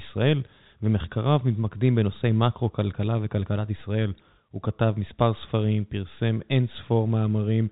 ישראל, ומחקריו מתמקדים בנושאי מקרו-כלכלה וכלכלת ישראל. הוא כתב מספר ספרים, פרסם אין ספור מאמרים